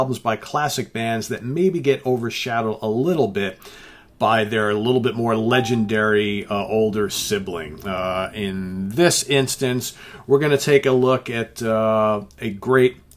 albums by classic bands that maybe get overshadowed a little bit by their little bit more legendary uh, older sibling. Uh, in this instance, we're going to take a look at uh, a great